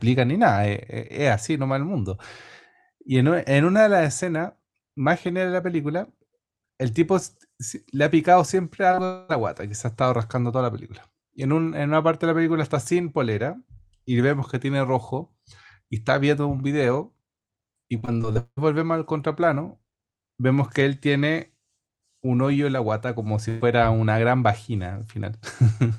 explica ni nada, eh, eh, es, así no el mundo. Y en, una de las escenas más geniales de la película, el tipo le ha picado siempre algo la guata, que se ha estado rascando toda la película. Y en, en una parte de la película está sin polera, y vemos que tiene rojo, y está viendo un video, y cuando después volvemos al contraplano, vemos que él tiene un hoyo en la guata como si fuera una gran vagina al final.